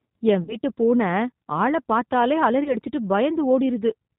என் வீட்டுப் பூன ஆள பாத்தாலே அலறி அடிச்சுட்டு பயந்து ஓடிருது.